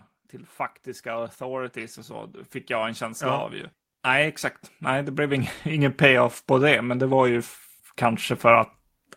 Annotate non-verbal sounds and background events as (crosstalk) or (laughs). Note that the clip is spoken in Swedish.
till faktiska authorities och så. Fick jag en känsla ja. av ju. Nej, exakt. Nej, det blev (laughs) ingen payoff på det, men det var ju kanske för att